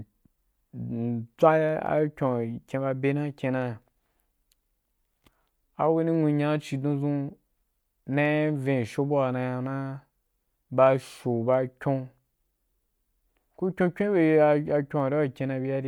m dʒwa kyon wa kyen ba be na kyen yaa a wani nwu nyau ci don dʒun ne vensho bua na ya na ba sho ba kyon ku kyon kyon ki bye a kyon wari ku kyen na bi du